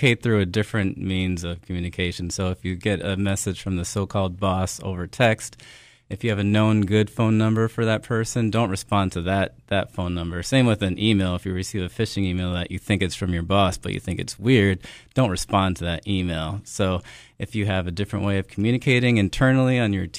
through a different means of communication. So if you get a message from the so-called boss over text, if you have a known good phone number for that person, don't respond to that that phone number. Same with an email. If you receive a phishing email that you think it's from your boss, but you think it's weird, don't respond to that email. So if you have a different way of communicating internally on your